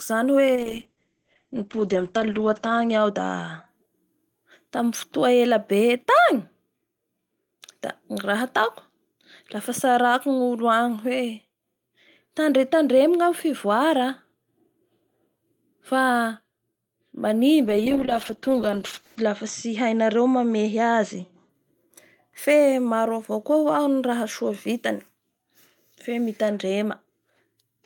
zany hoe nipody amin'ny taoha tany iaho da tamin'ny fotoa ea be tany da ny raha ataoko afa tsariko ny olo agny hoe tandretandremo ny amin'ny fioara fa manimba io lafa tonga ny foto-lafa tsy hainareo ny mamehy azyfe maro avao koa hoaho ny rah soa vitany fe mitandrema.